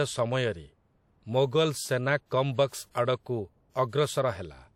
ସମୟରେ, ମୋଗଲ ସେନା କମ୍ ବଖ୍‌ଶ ଆଡ଼କୁ ଅଗ୍ରସର ହେଲା ।